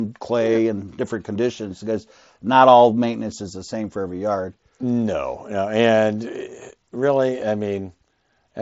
clay and different conditions because not all maintenance is the same for every yard. No, no, and uh, really, I mean,